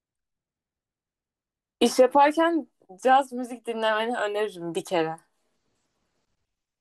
İş yaparken caz müzik dinlemeni öneririm bir kere.